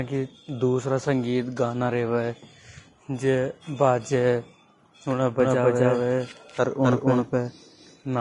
की दूसरा संगीत गाना रेवे जे बाजे उने बजावे अर उन पे